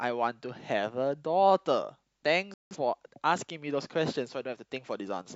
I want to have a daughter thanks for asking me those questions so that I don't have to think for these answers